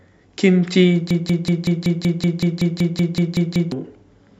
Kimchi